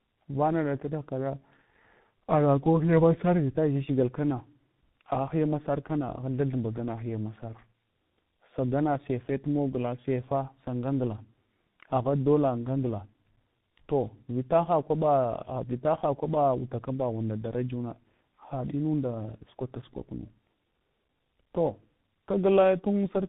Vanana tanaghkana, ang ko hiyana sura vita gyagyigal kana, agha hiya masarfana thathumba gana huya masar, sagana sefe tumogla sefa sa ngangla, agha dollar ngangla to vitaha kwaɓa kwaɓa utaka mbaghun nda danku haɗinunda sukwata sukwa kunu. To kagla tun sarta